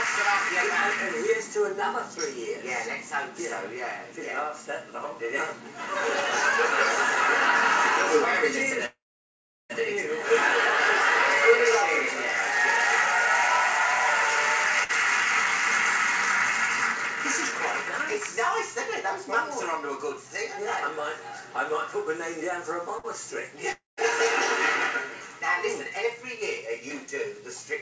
to have you, And here's to another three years. Yeah, let's hope is quite nice. It's nice, isn't it? Those months are onto a good thing, yeah. I might, I might put my name down for a monastery. now, listen, every year you do the Strictly